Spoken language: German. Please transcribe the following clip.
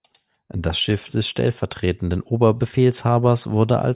Das Schiff des stellvertretenden Oberbefehlshaber wurde als